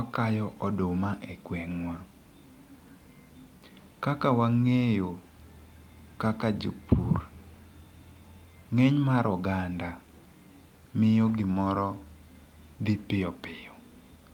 wakayo oduma e gweng'wa kaka wang'eyo kaka jopur, nge'ny mar oganda miyo gimoro dhi piyo